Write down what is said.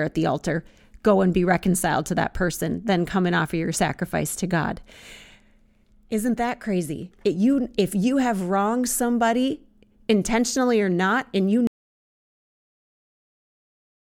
at the altar. Go and be reconciled to that person, then come and offer your sacrifice to God. Isn't that crazy? It, you, if you have wronged somebody intentionally or not, and you